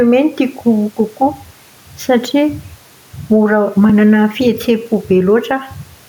no tiako kokoa. Satria mora manana fihetseham-po be loatra aho.